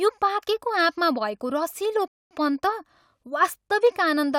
यो पाकेको आँपमा भएको रसिलोपन त वास्तविक